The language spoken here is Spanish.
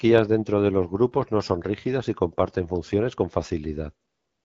dentro de los grupos no son rígidas y comparten funciones con facilidad.